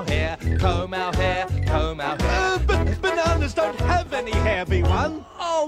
hair, comb our hair, comb our hair. Uh, but bananas don't have any hair, B1. Oh,